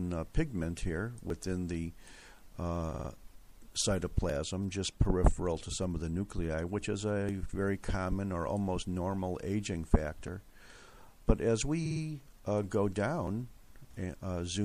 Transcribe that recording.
uh, pigment here within the uh, cytoplasm, just peripheral to some of the nuclei, which is a very common or almost normal aging factor. But as we uh, go down, eh, uh, zoom